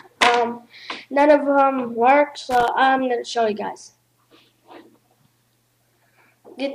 um, none of them worked, so I'm going to show you guys. Get